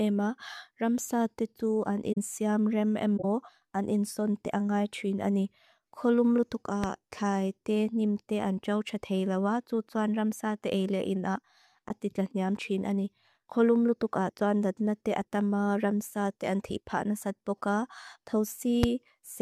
emema, ramsaate tu an in siam rem emo an in son te angai trin ani. Kolum lutuk a thai te nim te an jaw chatei lawa, tu tuan ramsaate eilea in a atitlak nyam trin ani. Kolum lutuk a tuan natnate atama ramsaate anthipa nasadpoka, tau si se